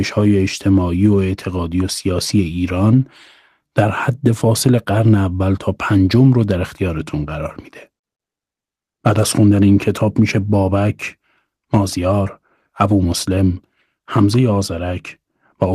های اجتماعی و اعتقادی و سیاسی ایران در حد فاصل قرن اول تا پنجم رو در اختیارتون قرار میده. بعد از خوندن این کتاب میشه بابک، مازیار، ابو مسلم، حمزه آزرک،